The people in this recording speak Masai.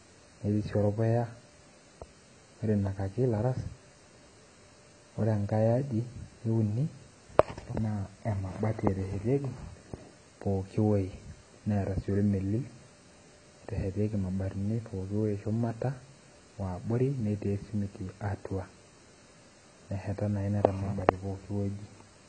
netii si orpuya oirinakaki laras, ore enkae aji euni, naa emabati eteshetieki pooki woi, neeta si ormelil oteshetieki mabatini pooki woi eshumata oabori, netii esimiti atua. Neheta na ina temabati pooki woi.